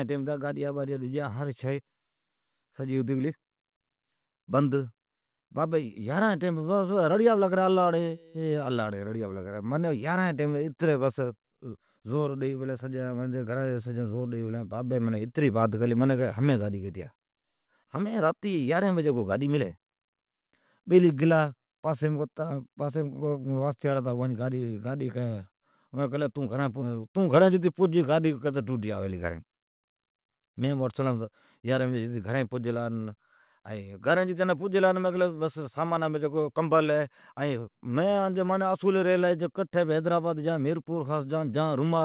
بجی گاڈیا باڈیا سبھ آتی گلیا، سویری کیس تو امین گیتی آئونس پتی۔ یارھن جا ٹائیم ھلا بابی جی رڑ پلی پڑی اللہ ڑی اللہ ڑی سجین پٹھام زور پلین ڈیئی بابی ھمین منین کیلی گاڈی گیتیا۔ ھمین کو راتی جی یارھن بجی گاڈی ملی، پاسیم کو واسطی آڑا ھتا اون کیلی، اوڑین کیلی تون گھرین پج گاڈی آوی لی ٹوڈی۔ مین موٹرسائیکلام ھتا گھرین پجلا مانجا اصول ہے حیدرآباد میرپور جائین